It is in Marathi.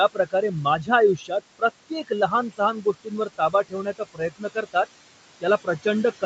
ज्याप्रकारे माझ्या आयुष्यात प्रत्येक लहानसहान गोष्टींवर ताबा ठेवण्याचा प्रयत्न करतात त्याला प्रचंड